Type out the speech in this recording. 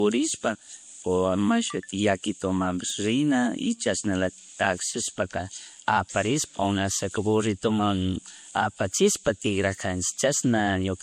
purishpa, o imashuti yakitumanpish rina y chashnalatik tachshashpaka aparishpa ashaka burritoman, apachishpa tigrajanchik chashna